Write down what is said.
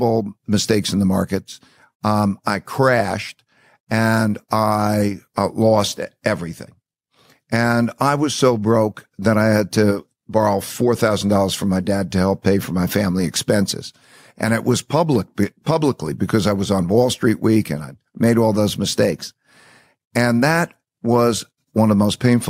mistakes in the markets. Um, I crashed and I uh, lost everything. And I was so broke that I had to borrow $4,000 from my dad to help pay for my family expenses. And it was public publicly because I was on Wall Street Week and I made all those mistakes. And that was one of the most painful.